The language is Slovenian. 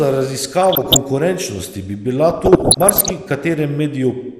za raziskavo konkurenčnosti, bi bila to v marsikaterem mediju